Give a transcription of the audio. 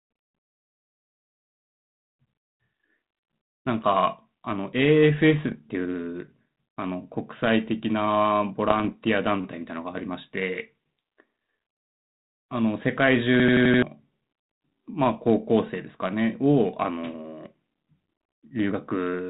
なんか、あの、AFS っていう、あの、国際的なボランティア団体みたいなのがありまして、あの、世界中のまあ、高校生ですかね、を、あの、留学